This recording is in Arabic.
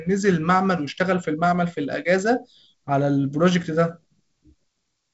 نزل معمل واشتغل في المعمل في الاجازه على البروجكت ده